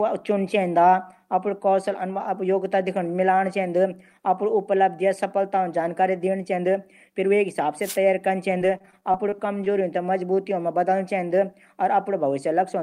चुन चैंद चा। अपडी योग्यता मिलाण चैंद। अपड उपलब्धि और अनुभवों जानकारी दीण चैंण। फिर वेक हिसाब से तैयारी कन चैंद। अपडी कमजोरियों थै अपडी मजबूती मा बदलण चैंद।